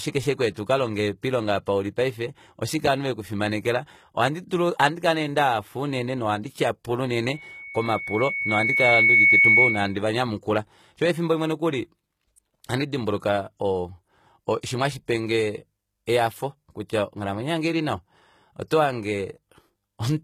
oshike shekweeta ukalonge poilonga apa uli paife oshike ovanhu vekufimanekela ohandikala nee ndahafa unene nohandi tyapula unene komapulo nohandi kala nduudite etumba ouna handi vanyamukula shoo osho efimbo limwe nokuli ohandi dimbuluka oo ee shimwe hashipenge ehafo kutya onghalamwenyo yange oili nawa otohange